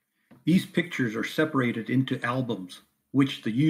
These pictures are separated into albums, which the